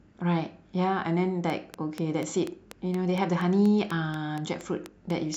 right ya and then like okay that's it you know they have the honey uh jackfruit that is